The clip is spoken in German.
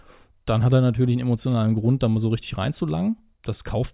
dann hat er natürlich einen emotionalen Grund, da mal so richtig reinzulangen. Das kauft